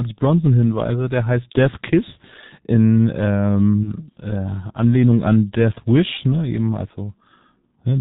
Bronson hinweise, der heißt Death Kiss in ähm, äh, Anlehnung an Death Wish, ne, eben also ne,